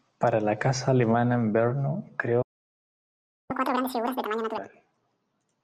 Para la Casa Alemana en Brno, creó cuatro grandes figuras de tamaño natural.